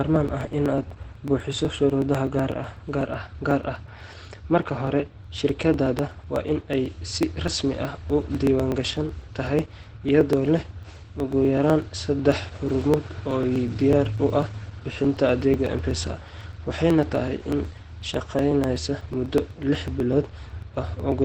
maarmaan ah in aad buuxiso shuruudo gaar ah. Marka hore, shirkaddaada waa in ay si rasmi ah u diiwaangashan tahay, iyadoo leh ugu yaraan saddex xarumood oo diyaar u ah bixinta adeegyada M-PESA, waxayna tahay in ay shaqeyneysay muddo lix bilood ah ugu